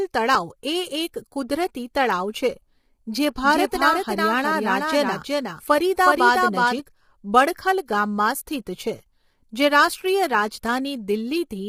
તળાવ એ એક કુદરતી તળાવ છે, જે ભારતના હરિયાણા રાજ્યના ફરિદાબાદ નજીક બડખલ ગામમાં સ્થિત છે, જે રાષ્ટ્રીય રાજધાની દિલ્હીથી